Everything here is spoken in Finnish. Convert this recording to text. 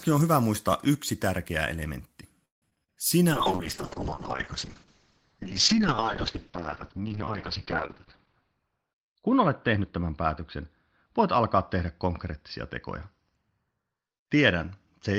on hyvä muistaa yksi tärkeä elementti. Sinä omistat oman aikasi. Eli sinä aidosti päätät, mihin aikasi käytät. Kun olet tehnyt tämän päätöksen, voit alkaa tehdä konkreettisia tekoja. Tiedän, se